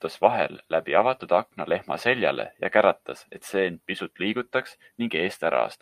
vahel läbi avatud akna lehma seljale ja käratas, et see end pisut liigutaks ning eest ära